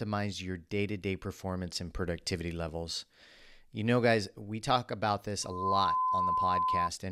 optimize your day to day performance and productivity levels? You know, guys, we talk about this a lot on the podcast, and